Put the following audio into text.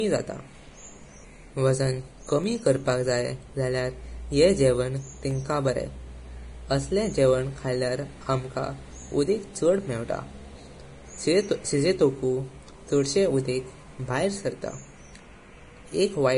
जातां। वजन कमी कर्पक जाय जाळ्यार येह गेवन तिंका बरे। असले गेवनं खालयार आमका उडिक चड मेवतां, शिजेताके चडशे उडिक भैर सर्तां। एक वाय्त